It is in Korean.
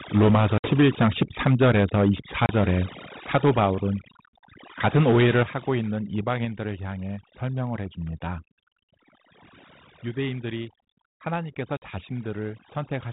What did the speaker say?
로마서 11장 13절에서 24절에 사도 바울은 같은 오해를 하고 있는 이방인들을 향해 설명을 해줍니다. 유대인들이 하나님께서 자신들을 선택하셨다는